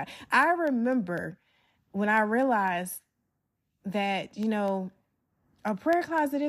I remember when I realized that, you know, a prayer closet is